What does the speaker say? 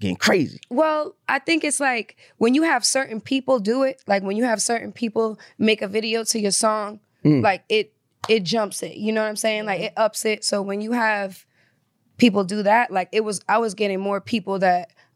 getting crazy? Well, I think it's like when you have certain people do it, like when you have certain people make a video to your song, mm. like it it jumps it. You know what I'm saying? Like it mm-hmm. ups it. So when you have people do that, like it was I was getting more people that